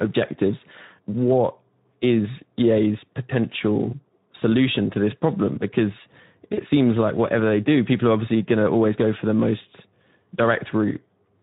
objectives. What is EA's potential solution to this problem? Because it seems like whatever they do, people are obviously going to always go for the most direct route